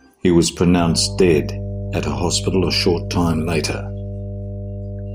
He was pronounced dead at a hospital a short time later.